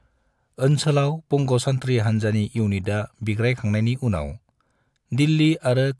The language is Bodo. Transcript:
ओंसोलाव बंग' सान्थ्रि हानजानि युनिटआ बिग्राय खांनायनि उनाव, दिल्ली आरो